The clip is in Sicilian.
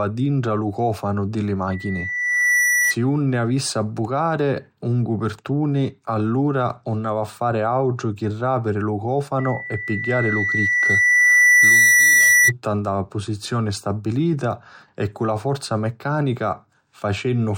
dintra lu còfanu di li màchini. Si unu avissi a bucari un cupirtuni allura nu avi a fari autru chi rapiri lu còfanu e pigghiari lu cric. lu nfila sutta nta na pusizioni stabilità e cu la forza meccanica, facennu